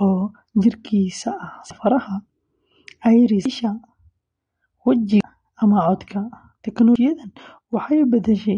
oo jirkiisa ah faraha, iris-ka isha, wajiga, ama codka. Teknoolojiyaddan waxay beddeshay